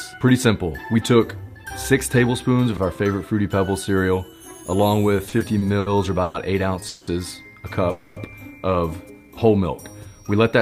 Pretty simple. We took six tablespoons of our favorite Fruity Pebbles cereal, along with 50 mils or about eight ounces, a cup of whole milk. We let that